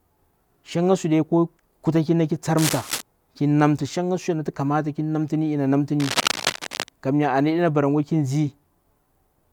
shanga suɗe ko kutakinna ki tsarimta. Ki namti shanga suyere natu kamata ki namta ki namtini. Kamya ana yaɗe na bara gwa kindzi